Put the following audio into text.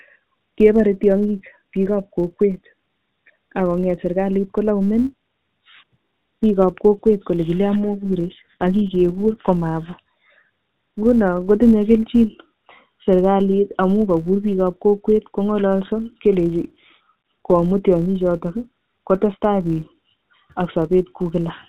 kebaree tianyik bik ab kokwet ak konyeet serikalit kolaumen biik ab kokwet kolee kilian mokurech ak kikekur ko mabwa ngono kotindoi kelchin serikalit amu kakur biik ab kokwet konyoloso komut tianyik chotok kotestai biik ak sobet kou Kila